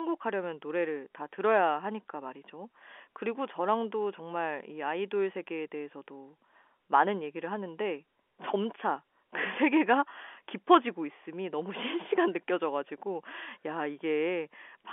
선곡하려면 노래를 다 들어야 하니까 말이죠. 그리고 저랑도 정말 이 아이돌 세계에 대해서도 많은 얘기를 하는데 점차 그 세계가 깊어지고 있음이 너무 실시간 느껴져가지고, 야, 이게